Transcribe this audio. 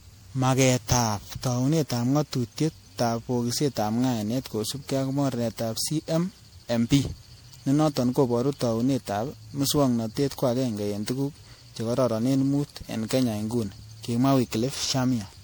Mageetab taunetab ngatutiet ab bokisitab ngainet kosiibge ak mornetab CMMP,nenoton koboru tounet ab miswognotet ko agenge en tuguk che kororonen mut, en kenya inguni, kimwa Wycliffe Shamia.